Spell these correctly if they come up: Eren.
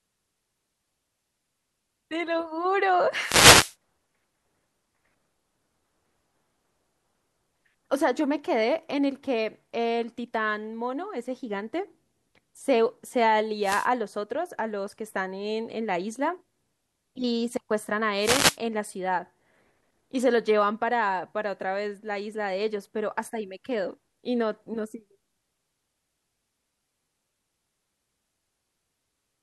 Te lo juro. O sea, yo me quedé en el que el titán mono, ese gigante, se, se alía a los otros, a los que están en, en la isla, y secuestran a Eren en la ciudad. Y se los llevan para, para otra vez la isla de ellos, pero hasta ahí me quedo. Y no, no sé.